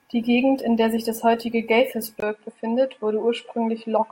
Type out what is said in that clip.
Die Gegend, in der sich das heutige Gaithersburg befindet, wurde ursprünglich „Log